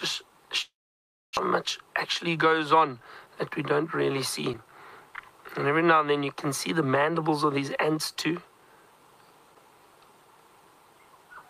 Just much actually goes on that we don't really see. And every now and then you can see the mandibles of these ants too.